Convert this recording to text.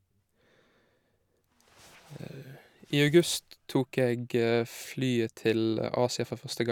I august tok jeg flyet til Asia for første gang.